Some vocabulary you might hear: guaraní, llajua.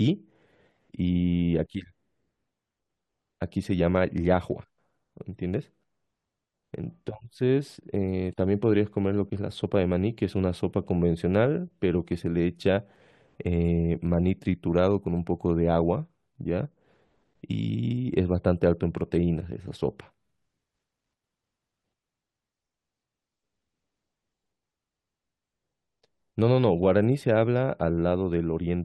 y aquí, aquí se llama llajua, ¿entiendes? Entonces, eh, también podrías comer lo que es la sopa de maní, que es una sopa convencional, pero que se le echa eh, maní triturado con un poco de agua, ¿ya? Y es bastante alto en proteínas esa sopa. No, no, no, guaraní se habla al lado del oriente.